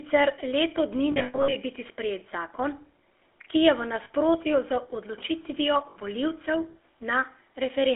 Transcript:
sicer leto dni ne more biti sprejet zakon, ki je v nasprotju z odločitvijo volivcev na